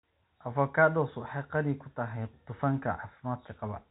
Avocados waxay qani ku tahay dufanka caafimaadka qaba.